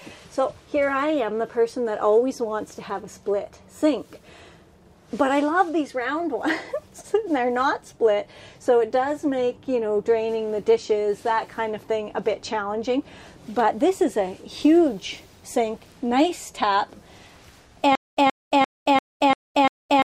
so here I am, the person that always wants to have a split sink. But I love these round ones. They're not split, so it does make, you know, draining the dishes, that kind of thing, a bit challenging. But this is a huge sink, nice tap, and